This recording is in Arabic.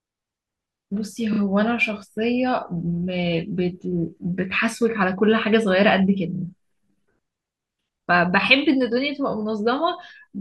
بصي هو انا شخصيه م... بت... بتحسوك على كل حاجه صغيره قد كده فبحب ان الدنيا تبقى منظمه